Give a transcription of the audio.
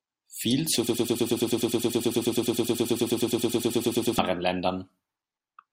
Viel zu ärmeren Ländern.